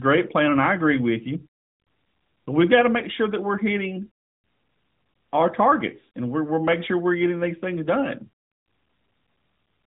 great plan, and I agree with you. But we've got to make sure that we're hitting our targets and we're, we're making sure we're getting these things done.